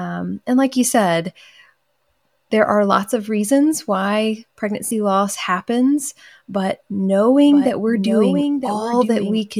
Um, and like you said, there are lots of reasons why pregnancy loss happens, but knowing that we're doing all that we can